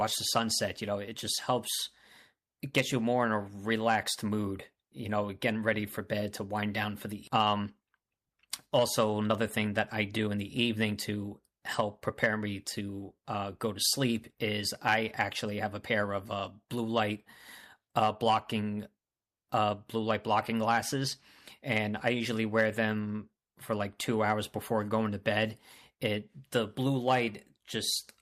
watch the sunset. You know, it just helps it gets you more in a relaxed mood you know, getting ready for bed to wind down for the Um, also, another thing that I do in the evening to help prepare me to uh, go to sleep is I actually have a pair of uh, blue light uh, blocking uh, blue light blocking glasses, and I usually wear them for like two hours before going to bed. It the blue light just